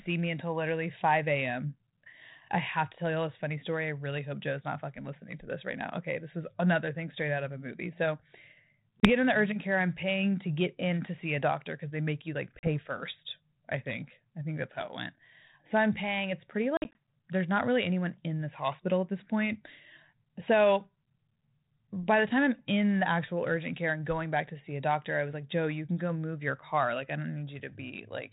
see me until literally 5 a.m. I have to tell you all this funny story. I really hope Joe's not fucking listening to this right now. Okay, this was another thing straight out of a movie. So we get in the urgent care. I'm paying to get in to see a doctor because they make you like pay first, I think. I think that's how it went. So I'm paying. It's pretty like there's not really anyone in this hospital at this point. So by the time I'm in the actual urgent care and going back to see a doctor, I was like, Joe, you can go move your car. Like, I don't need you to be like